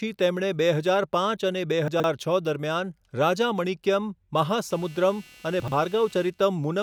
તેમણે બે હજાર પાંચ અને બે હજાર છ દરમિયાન રાજામણિક્યમ, મહાસમુદ્રમ અને ભાર્ગવચરિતમ્ મૂનમ